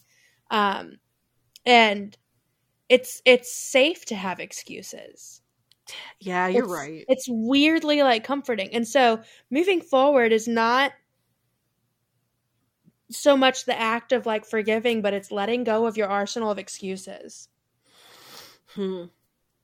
Um, and it's it's safe to have excuses. Yeah, you're it's, right. It's weirdly like comforting. And so moving forward is not so much the act of like forgiving, but it's letting go of your arsenal of excuses. Hmm.